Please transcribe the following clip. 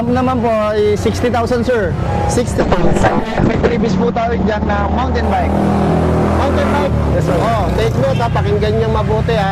Yan naman po, ay 60,000 sir. 60,000. And then may previous po tayo dyan na mountain bike. mountain bike. Yes, sir. Oh, take note ha, pakinggan niyang mabuti ha.